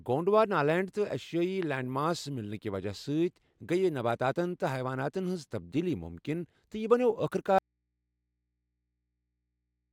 Gondwanaland تہٕ ایشیٲیی land mass مِلنہٕ کہِ وجہہ سۭتۍ گٔیہِ نباتاتَن تہٕ حیواناتَن ہٕنٛز تبدیٖلی مُمکِن تہٕ یہِ بنٛیوو آخٕرکار